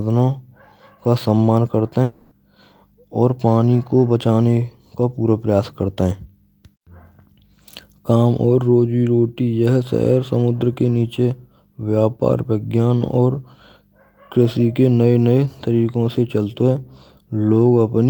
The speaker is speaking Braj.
ka samman karte aur pani ko bachane ko puro prayas krte hain. Kam aur roji roti yah shahar samudra ke niche vyapar viggyan aur krishi ke naye naye tariko se chalto hain. Log apni